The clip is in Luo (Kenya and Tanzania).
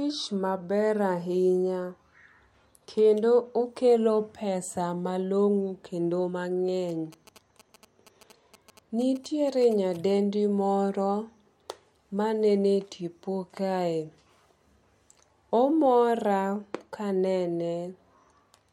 tich maber ahinya. Kendo okelo pesa malong'o kendo mang'eny. Nitiere nyadendi moro manene tipo kae. Omora kanene